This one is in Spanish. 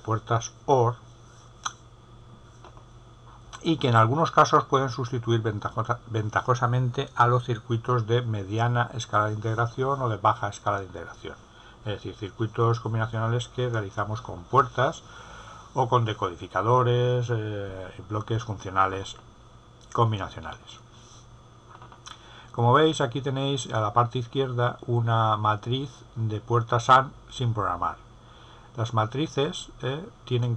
puertas OR, y que en algunos casos pueden sustituir ventajosamente a los circuitos de mediana escala de integración o de baja escala de integración. Es decir, circuitos combinacionales que realizamos con puertas o con decodificadores, eh, bloques funcionales combinacionales. Como veis, aquí tenéis a la parte izquierda una matriz de puertas AND sin programar. Las matrices eh, tienen